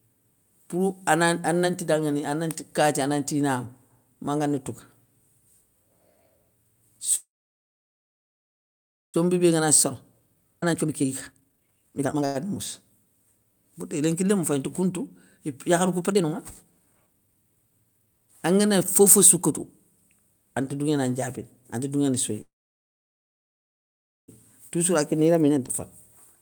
pour ana ananti danŋani, anti kati ananti namou, manga na touga. Sombi bé i gana soro, na nthiombi ké yiga, miga mangani mourssa, porta i lénki lémou faye inta kountou, ipe yakharou kou pérdéy noŋa, angana fofossou kotou, ante douŋéna ndiabini ante douŋéné soyini, toussour akéna yiramané gnane kourfa,